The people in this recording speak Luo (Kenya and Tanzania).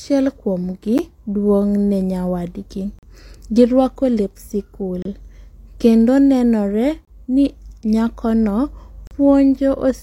achiel kuom gi duong' ne nyawadgi. Girwako lep sikul. Kendo nenore ni nyako no puonjo